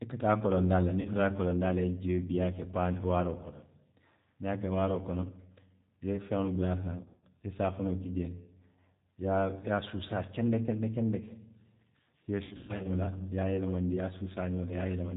I ka taa kolondaa le la niŋ futata kolondaa la, i ye jio bii i ye a ke paanoo waaroo kono, niŋ i ye a ke waaroo kono, i ye feŋolu bula a kaŋ, i ye saafunoo ki jee, i ye a, i ye a suusaa kende kende kendeke, i ye i suusaa ñoo la, i ye a yelemandi i ye a suusaa ñoo la, i ye a yelemandi